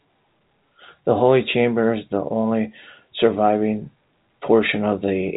The Holy Chamber is the only surviving portion of the